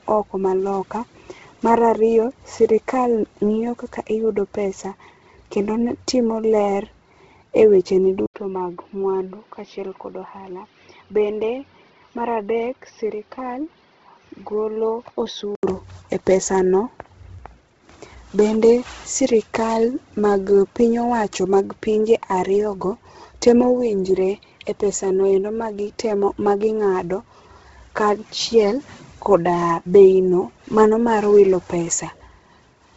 maoko ma loka. Mar ariyo, sirkal ng'iyo kaka iyudo pesa kendo timo ler e wecheni duto mag mwandu kachiel kod ohala. Bende mar adek, sirkal golo osuru e pesano .Bende sirkal mag piny owacho mag pinje ariyogo temo winjre e pesano endo ma gitemo, ma ging'ado kachiel koda bei no mano mar wilo pesa